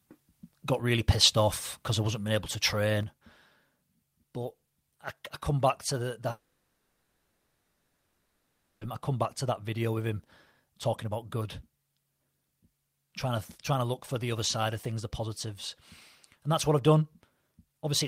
got really pissed off because I wasn't been able to train. I, I come back to the, that. him. I come back to that video with him talking about good, trying to trying to look for the other side of things, the positives, and that's what I've done. Obviously, it's hard